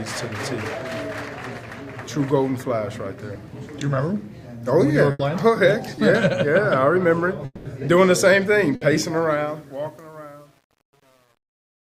to the team. True Golden Flash right there. Do you remember him? Oh yeah. You were playing? Oh heck, yeah, yeah. I remember it. doing the same thing, pacing around, walking around. Um, so he was